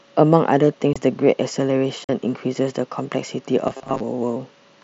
among other things the Great Acceleration increases the complexity of our world